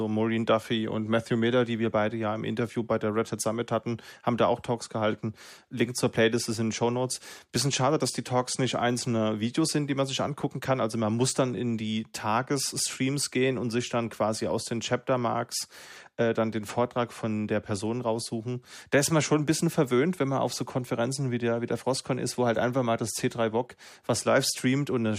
Maureen Duffy und Matthew Miller, die wir beide ja im Interview bei der Red Hat Summit hatten, haben da auch Talks gehalten. Link zur Playlist ist in den Show Notes. Bisschen schade, dass die Talks nicht einzelne Videos sind, die man sich angucken kann. Also man muss dann in die Tagesstreams gehen und sich dann quasi aus den Chapter Marks äh, dann den Vortrag von der Person raussuchen. Da ist man schon ein bisschen verwöhnt, wenn man auf so Konferenzen wie der, wie der Frostcon ist, wo halt einfach mal das C3 Bock was live streamt und eine